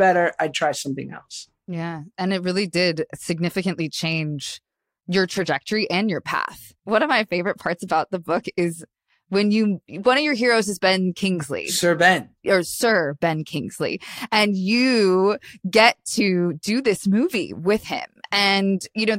better, I'd try something else. Yeah. And it really did significantly change your trajectory and your path. One of my favorite parts about the book is when you one of your heroes has been Kingsley. Sir Ben or Sir Ben Kingsley, and you get to do this movie with him. And, you know,